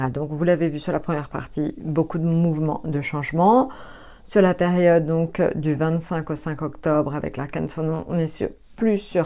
Donc vous l'avez vu sur la première partie, beaucoup de mouvements de changement. Sur la période donc du 25 au 5 octobre avec l'arcane on est plus sur